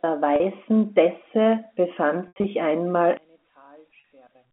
der Weißen Desse befand sich einmal eine Talsperre.